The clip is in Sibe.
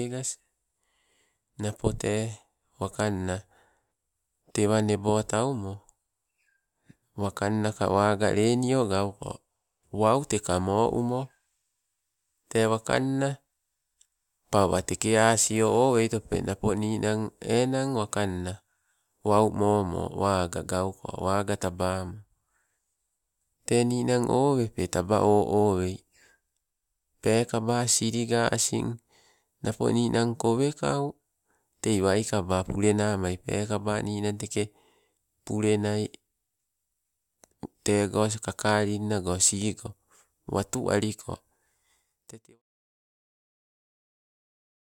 legas napote wakanna tewa nebotaumo, wakannaka waaga lenoi gauko, wau teke moo umo, te wakanna pawa. asio oweitope napo ninang, enang wakanna, wau imo moko waga gauko, waaga tabamo, te ninang owepe taba oh oh wei, pekaba asin siliga napo ninan kowekau, tei waikaba pulenamai, pekaba ninang teke, pulenai, tego kakalin nago sigo watu aliko te tewago ninan awa awepe, onee pepo